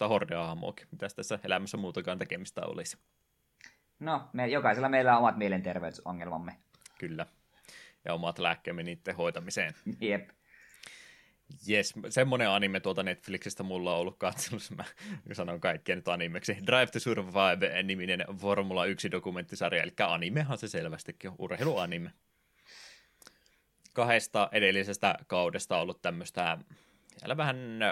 Hordea hahmoakin. Mitäs tässä elämässä muutakaan tekemistä olisi? No, me, jokaisella meillä on omat mielenterveysongelmamme. Kyllä. Ja omat lääkkeemme niiden hoitamiseen. Jep. Jes, semmoinen anime tuolta Netflixistä mulla on ollut katsomassa, mä sanon kaikkia nyt animeksi. Drive to Survive-niminen Formula 1-dokumenttisarja, eli animehan se selvästikin on, urheiluanime. Kahdesta edellisestä kaudesta on ollut tämmöistä, siellä vähän